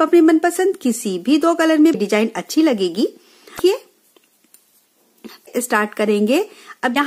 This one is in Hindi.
अपने मनपसंद किसी भी दो कलर में डिजाइन अच्छी लगेगी देखिए स्टार्ट करेंगे अब यहाँ